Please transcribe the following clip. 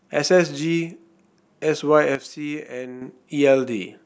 S S G S Y F C and E L D